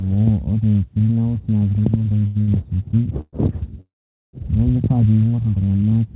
amu ore kifaa pee ing'or